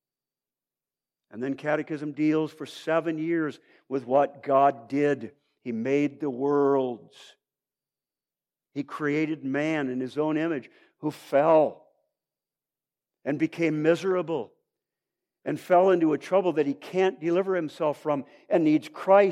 And then Catechism deals for seven years with what God did. He made the worlds, He created man in His own image who fell and became miserable and fell into a trouble that he can't deliver himself from and needs Christ